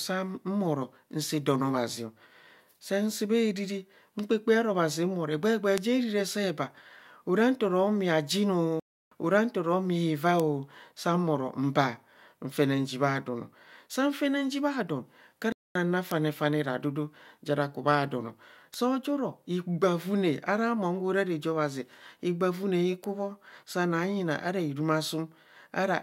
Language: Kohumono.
saa mbhoro nsaa don obhazi sasạạ bha riri mkpaakpa araa obhazi mbhoro, egbee egbee ja ariri esea baa ora ntaro mia jin o, ara ntoro mia ivaa o sa mbhoro mbaa, nfene nji bha don ọ, saa nfene nji bha don kara nang rafenefane radudu ja ra kubha don o zo joro higbarane araa mom gwo ara reje abhazi higbavune hikubho sa nayina ara hirumasum ara